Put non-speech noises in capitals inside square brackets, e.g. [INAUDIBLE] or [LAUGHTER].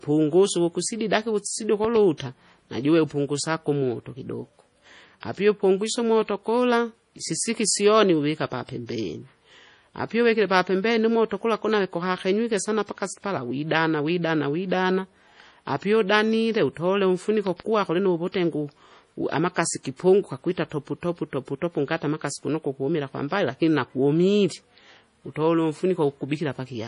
upungusu ugusididaha wutsisidi huluta, [NOISE] najuwe upungusagu moto hidogo. [NOISE] Apiyu punguswu moto gula, [NOISE] isisigi syoni wuviha pa pembeni, [NOISE] apyu vehile pa pembenu moto gula gunave guhahenywihe sana pakasi pala widana- widana- widana, [NOISE] apyu danile wutole umfuniko gwaho linu hutengu, [NOISE] amakasi gipunguhahwita topu- topu- topu- topu ngata makasi kunugu guhumila hwambali lahini naguhumili, [NOISE] wutolu mfuniho wugubihila pahyanya,